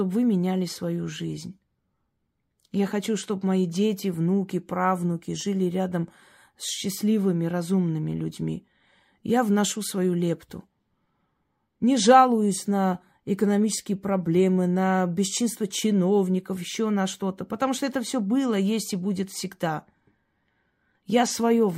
вы меняли свою жизнь. Я хочу, чтобы мои дети, внуки, правнуки жили рядом с счастливыми, разумными людьми. Я вношу свою лепту. Не жалуюсь на экономические проблемы, на бесчинство чиновников, еще на что-то, потому что это все было, есть и будет всегда. Я свое